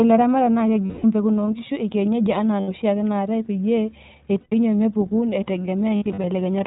ilaramatak naa kegelu mpekun oonkishu ekienyeji enaa noshiake naatae, peyie eitayunyie mepuku etegemea nkibelekenyat